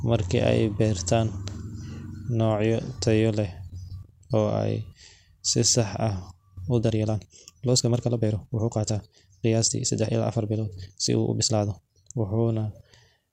markii ay beertaan noocyo tayo leh oo ay si sax ah u daryeelaan. Looska marka la beero wuxuu qaataa qiyaastii seddex ilaa afar bilood si uu u bislaado, wuxuuna